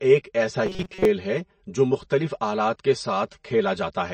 ایک ایسا ہی کھیل ہے جو مختلف آلات کے ساتھ کھیلا جاتا